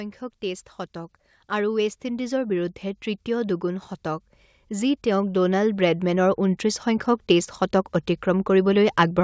সংখ্যক টেষ্ট শতক আৰু ৱেষ্ট ইণ্ডিজৰ বিৰুদ্ধে তৃতীয় দুগুণ শতক যি তেওঁক ড'নাল্ড ব্ৰেডমেনৰ ঊনত্ৰিছ সংখ্যক টেষ্ট শতক অতিক্ৰম কৰিবলৈ